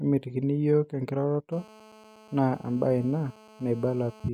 Kemitikini yiok enkiroroto naa embae ina naibala